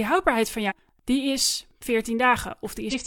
houdbaarheid van die is 14 dagen of die 17